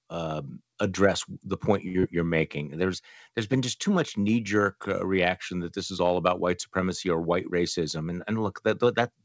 um, address the point you're, you're, making. There's there's been just too much knee jerk uh, reaction that this is all about white supremacy or white racism, and and look that that